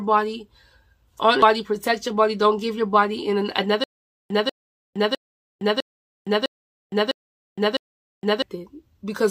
body, honor body, protect your body, don't give your body and another connected because